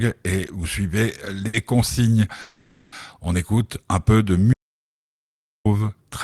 et vous suivez les consignes. On écoute un peu de musique retrouve très